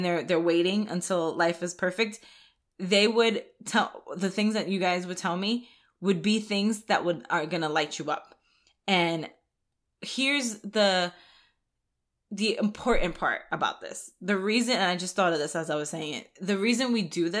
they're, they're waiting until life is perfect, they would tell the things that you guys would tell me would be things that would are going to light you up. And here's the the important part about this. The reason and I just thought of this as I was saying it. The reason we do